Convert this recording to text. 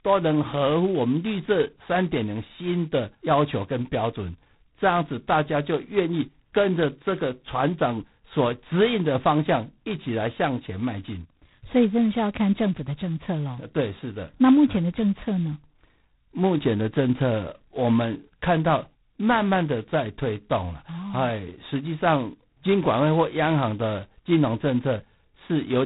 都能合乎我们绿色三点零新的要求跟标准，这样子大家就愿意跟着这个船长所指引的方向一起来向前迈进。所以真的是要看政府的政策喽。对，是的。那目前的政策呢？目前的政策，我们看到慢慢的在推动了。哎，实际上，金管会或央行的金融政策。是有